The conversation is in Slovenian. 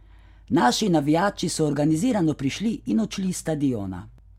Naši navijači so organizirano prišli in odšli s stadiona.